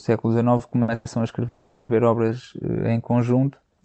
século XIX começam a escrever obras eh, em conjunto.